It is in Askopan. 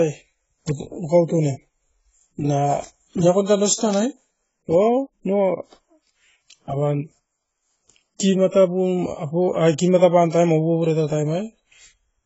e mokautu nem na niakot tan ois tanai o nio apan. Timatapum apau a kimata pan taim awo avere tai tainai